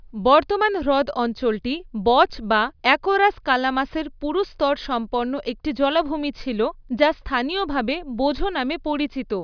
বর্তমান হ্রদ অঞ্চলটি বচ বা অ্যাকোরাস কালামাসের পুরু স্তরসম্পন্ন একটি জলাভূমি ছিল, যা স্থানীয়ভাবে 'বোঝো' নামে পরিচিত।